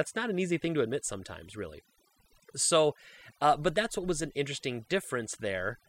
that's not an easy thing to admit sometimes, really. So, uh, but that's what was an interesting difference there